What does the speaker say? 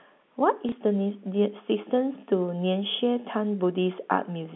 What IS The distance to Nei Xue Tang Buddhist Art